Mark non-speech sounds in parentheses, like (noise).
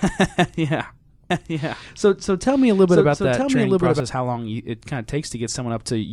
(laughs) yeah. So, so tell me a little bit about that training process. How long you, it kind of takes to get someone up to your